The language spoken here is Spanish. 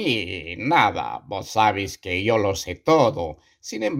mí, nada. Vos sabes que yo lo sé todo. Sin